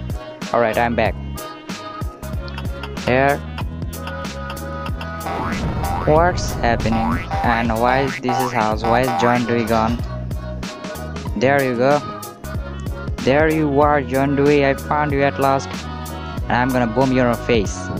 Alright, I'm back. Here What's happening? And why this is house? Why is John Doe gone? There you go. There you are, John Doe. I found you at last. And I'm gonna boom your face.